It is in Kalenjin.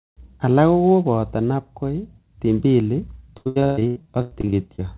Alak kokoboto nabkoi, timbili, tuiyabei ak tigityo